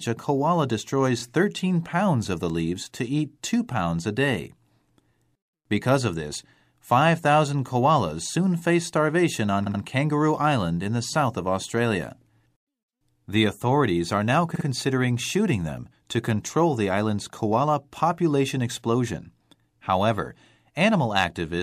a koala destroys 13 pounds of the leaves to eat 2 pounds a day. Because of this, 5,000 koalas soon face starvation on Kangaroo Island in the south of Australia. The authorities are now considering shooting them to control the island's koala population explosion. However, animal activists